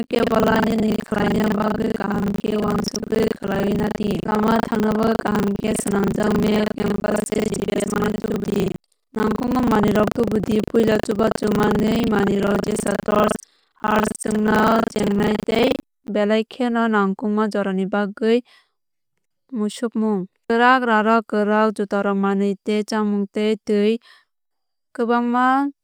kebo lainani khwlaina bagwi kaham khe uansugui khwlaioui na di. Lama thangna bagwi kaham khe saimanjak map compass tei GPS manwi tubudi. Nangkukma manwirok tubudi. Puila chubachu manui manwirok jesa torch hór chungna chengnai tei belai kheno nangkukma jorani bagwi musukmung. Kwrak rírok kwrak jutarok kanwi tei chámung tei twi kwbángma